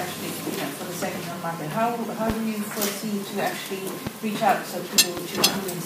reach out so people will choose instead